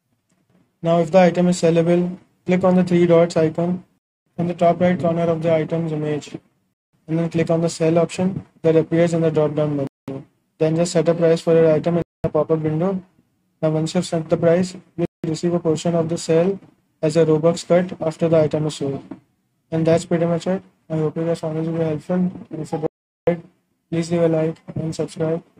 Now if the item is sellable, click on the three dots icon in the top right corner of the item's image and then click on the sell option that appears in the drop down menu. Then just set a price for your item in the pop-up window. Now once you've set the price, you'll receive a portion of the sale as a Robux cut after the item is sold. And that's pretty much it. I hope you guys found this video helpful. If you did, please leave a like and subscribe.